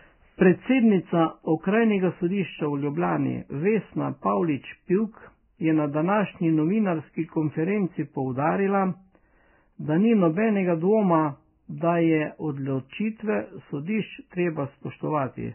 Predsednica Okrajnega sodišča v Ljubljani Vesna Pavlič Pivk je na današnji novinarski konferenci poudarila, da ni nobenega dvoma, da je odločitve sodišč treba spoštovati.